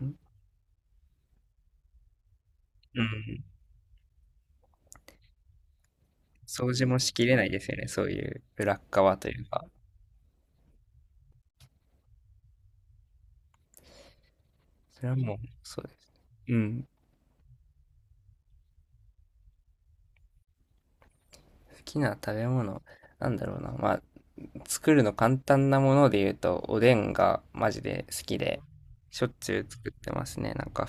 うん。掃除もしきれないですよね。そういう裏っ側というか。それはもうそうです。うん。好きな食べ物、なんだろうな。まあ、作るの簡単なもので言うと、おでんがマジで好きで、しょっちゅう作ってますね。なんか